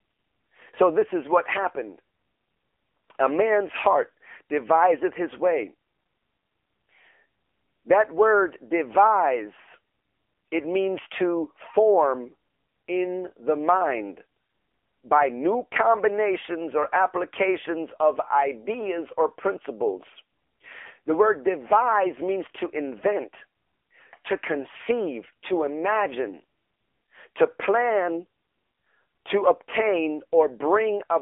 So this is what happened. A man's heart deviseth his way. That word devise, it means to form in the mind by new combinations or applications of ideas or principles. The word devise means to invent, to conceive, to imagine, to plan to obtain or bring